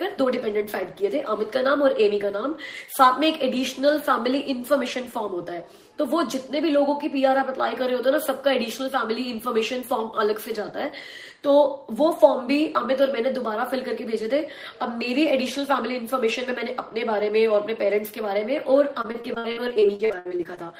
फिर दो dependent fed किए थे अमित का नाम और एमी का नाम साथ में एक एडिशनल फैमिली इन्फॉर्मेशन फॉर्म होता है तो वो जितने भी लोगों की पी आर आप अप्लाई कर रहे होते हो ना सबका एडिशनल फैमिली इन्फॉर्मेशन फॉर्म अलग से जाता है तो वो फॉर्म भी अमित और मैंने दोबारा फिल करके भेजे थे अब मेरी एडिशनल फैमिली इन्फॉर्मेशन में मैंने अपने बारे में और अपने पेरेंट्स के बारे में और अमित के बारे में और एमी के बारे में लिखा था